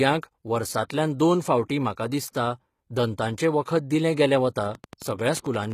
वर्सांतल्यान दोन फावटीं म्हाका दिसता, दंताचें वखद दिलें गेलें वता, सगळ्या स्कुलांनी.